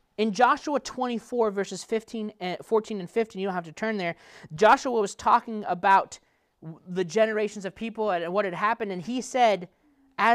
In Joshua 24, verses 15 and, eh, 14 and 15, you don't have to turn there. Joshua was talking about the generations of people and what had happened, and he said, As